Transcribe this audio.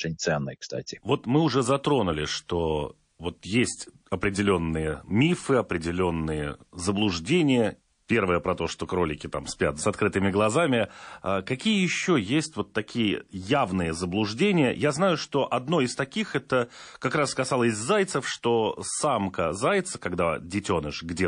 очень ценный, кстати. Вот мы уже затронули, что вот есть определенные мифы, определенные заблуждения, Первое про то, что кролики там спят с открытыми глазами. А какие еще есть вот такие явные заблуждения? Я знаю, что одно из таких это как раз касалось зайцев, что самка зайца, когда детеныш где-то